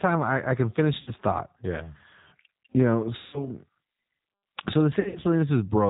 time I, I can finish this thought. Yeah you know, so so the city of Salinas is